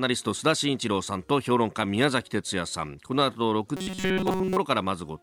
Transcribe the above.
ナリスト須田慎一郎さんと評論家宮崎哲也さん。この後6時15分頃からまずご